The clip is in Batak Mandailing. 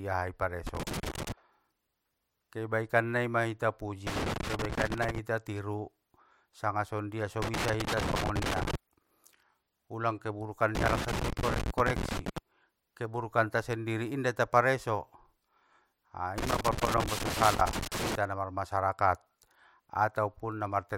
aha i pareso, kebaikan naima ita puji kebaikan nai ita tiru sanga songondia so bisa ita songon dia ulang keburukan ni halak sajo i korek koreksi, keburukanta sendiri inda ita pareso, a ima parpanombo sosala hita na marmasarakat, ataupun namar